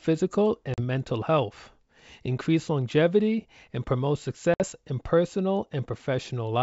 physical and mental health, increase longevity, and promote success in personal and professional